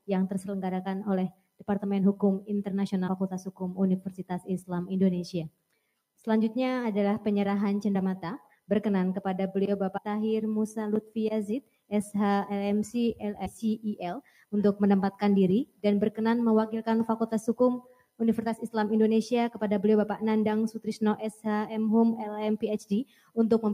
yang terselenggarakan oleh Departemen Hukum Internasional Fakultas Hukum Universitas Islam Indonesia. Selanjutnya adalah penyerahan cenderamata berkenan kepada beliau Bapak Tahir Musa Lutfi Yazid, SHLMC LICIL e untuk menempatkan diri dan berkenan mewakilkan Fakultas Hukum Universitas Islam Indonesia kepada beliau Bapak Nandang Sutrisno SHM Hum LM PhD untuk